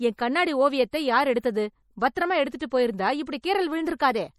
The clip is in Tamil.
என் கண்ணாடி ஓவியத்தை யார் எடுத்தது? பத்திரமா எடுத்துட்டு போயிருந்தா, இப்டி கீறல் விழுந்துருக்காதே...